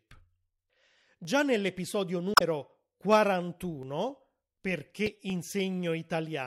Già nell'episodio numero 41 perché insegno italiano,